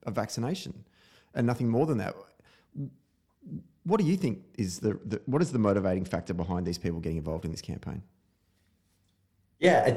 a, vaccination, and nothing more than that. What do you think is the, the what is the motivating factor behind these people getting involved in this campaign? Yeah, I